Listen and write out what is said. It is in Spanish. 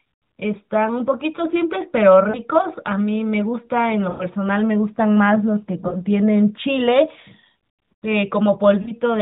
Están un poquito simples, pero ricos. A mí me gusta, en lo personal, me gustan más los que contienen chile eh, como polvito